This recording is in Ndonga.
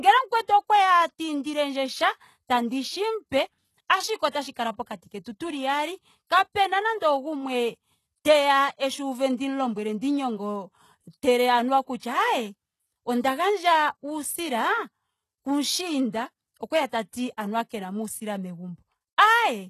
ngele mukwetu okweya tiindiile ndje sha. tandi shi mu pe. ashike otashi kala pokati ketu tuli yaali. kapena nando gumwe teya eshuuve ndimu lombwele. ndimu nyongotele anuwa kutya ae onda gandja uusila kumuushinda okweya tati anuwa kenamo uusila megumbo. Aae